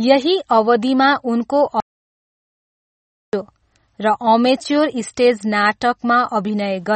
यही अवधिमा उनको र अमेच्योर स्टेज नाटकमा अभिनय